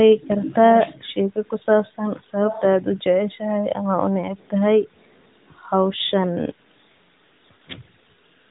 karta sawabta aa u jeceshahay hoshan ama aa u necebtahay.